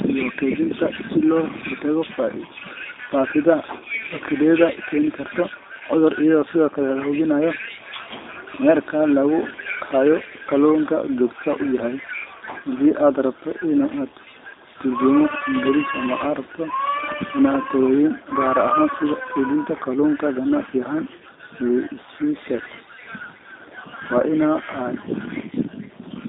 lahubiyo meesha lagu haayo kaluunka, keedinta kalunka waa inaad.